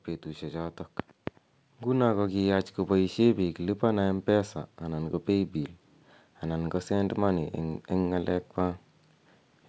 petushechotok. Ngu ko kiyach ko poishe pik 'lipa na mpesa' anan ko 'paybill' anan ko 'send money' eng' ng'alekwak,